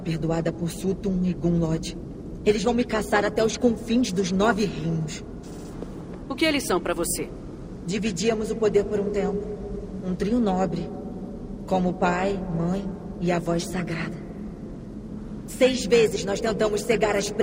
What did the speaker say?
perdoada por Sutun e Gunlod. Eles vão me caçar até os confins dos Nove rios que eles são para você? Dividíamos o poder por um tempo. Um trio nobre. Como pai, mãe e a voz sagrada. Seis vezes nós tentamos cegar as